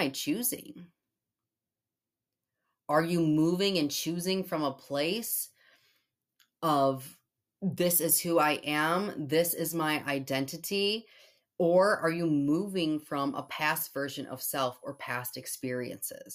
I choosing? are you moving and choosing from a place of this is who I am, this is my identity? Or are you moving from a past version of self or past experiences?